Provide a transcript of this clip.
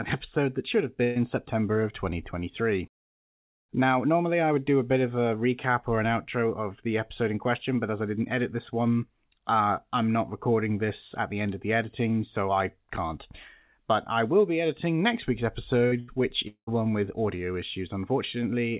an episode that should have been in September of 2023. Now, normally I would do a bit of a recap or an outro of the episode in question, but as I didn't edit this one, uh, I'm not recording this at the end of the editing, so I can't. But I will be editing next week's episode, which one with audio issues, unfortunately,